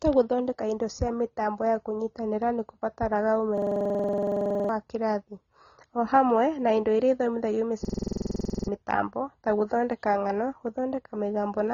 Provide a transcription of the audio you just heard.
gũthondeka indo cia mĩtambo ya kũnyitanira nĩ kũbataraga ũmenyeru wa kĩrathi, o hamwe na indo iria ithomithagio mĩtambo (gũthondeka ng'ano, gũthondeka mĩgambo na